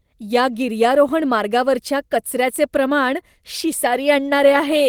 या गिर्यारोहण मार्गावरच्या कचऱ्याचे प्रमाण शिसारी आणणारे आहे.